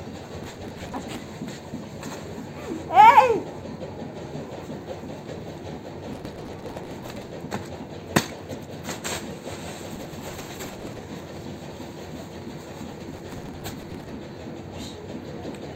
Hey!